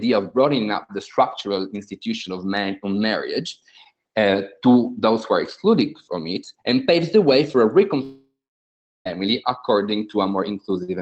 idea of broadening up the structural institution of man on marriage uh, to those who are excluded from it and paves the way for a reconceptualization family according to a more inclusive